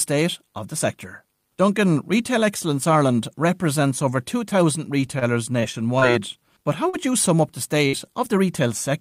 state of the sector. Duncan, Retail Excellence Ireland represents over 2,000 retailers nationwide. But how would you sum up the state of the retail sector